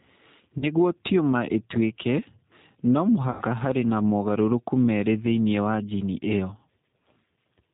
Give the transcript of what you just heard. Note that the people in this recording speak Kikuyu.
Nĩguo tumor ĩtuĩke, no mũhaka harĩ na mogarũrũku merĩ thĩinĩ wa jini ĩyo.